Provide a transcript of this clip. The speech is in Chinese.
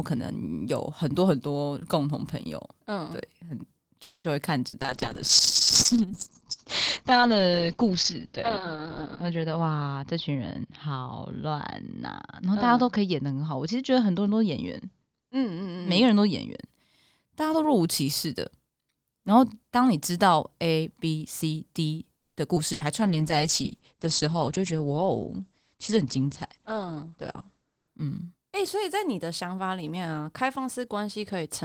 可能有很多很多共同朋友，嗯，对，就会看着大家的事、大家的故事，对，嗯嗯嗯，我觉得哇，这群人好乱呐！然后大家都可以演的很好，我其实觉得很多人都演员，嗯嗯嗯，每个人都演员，大家都若无其事的，然后当你知道 A、B、C、D 的故事还串联在一起的时候，就觉得哇。哦，其实很精彩，嗯，对啊，嗯，哎，所以在你的想法里面啊，开放式关系可以成